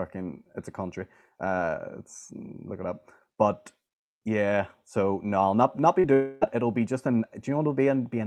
fucking it's a country. Uh, it's look it up. But yeah, so no, I'll not not be doing that. It'll be just an. Do you know it'll be? A, be a